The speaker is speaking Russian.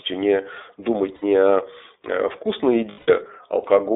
не думать не о э, вкусной еде, алкоголе